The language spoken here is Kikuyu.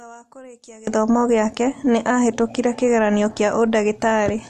wa kũrĩkia gĩthomo gĩake, nĩ aahĩtũkire kĩgeranio kĩa ũndagĩtarĩ.